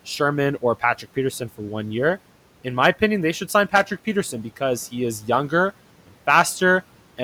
Sherman or Patrick Peterson for one year, in my opinion, they should sign Patrick Peterson because he is younger and faster